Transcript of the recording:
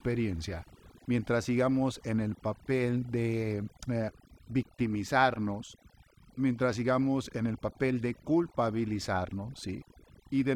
experiencia, mientras sigamos en el papel de eh, victimizarnos, mientras sigamos en el papel de culpabilizarnos, ¿sí? Y de